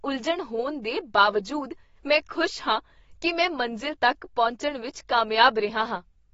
ਉਲਝਣ ਹੋਣ ਦੇ ਬਾਵਜੂਦ, ਮੈਂ ਖੁਸ਼ ਹਾਂ ਕੀ ਮੈਂ ਮੰਜ਼ਿਲ ਤੱਕ ਪਹੁੰਚਣ ਵਿੱਚ ਕਾਮਯਾਬ ਰਿਹਾ ਹਾਂ।